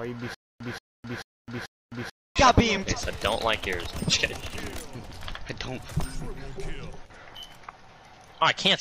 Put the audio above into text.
Why you be got beamed. I don't like yours. i don't. Oh, I canceled